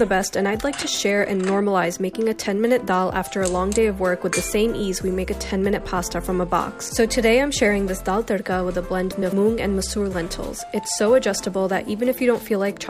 the best and I'd like to share and normalize making a 10 minute dal after a long day of work with the same ease we make a 10 minute pasta from a box. So today I'm sharing this dal tadka with a blend of moong and masoor lentils. It's so adjustable that even if you don't feel like